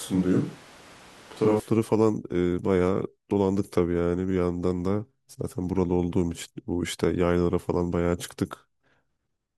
Giresunluyum. Bu tarafları falan e, bayağı dolandık tabii yani bir yandan da zaten buralı olduğum için bu işte yaylalara falan bayağı çıktık.